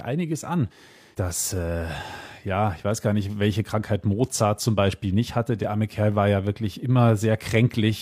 einiges an. Das, äh, ja, ich weiß gar nicht, welche Krankheit Mozart zum Beispiel nicht hatte. Der arme Kerl war ja wirklich immer sehr kränklich